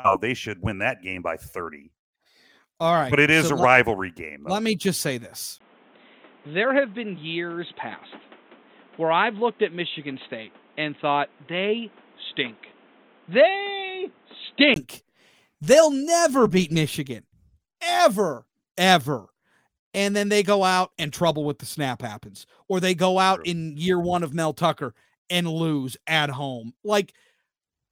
they should win that game by 30. All right. But it is so a let, rivalry game. Though. Let me just say this there have been years past where I've looked at Michigan State and thought they stink. They stink. They'll never beat Michigan ever ever. And then they go out and trouble with the snap happens, or they go out in year one of Mel Tucker and lose at home. Like,